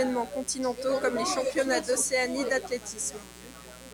événements continentaux comme les Championnats d'Océanie d'athlétisme.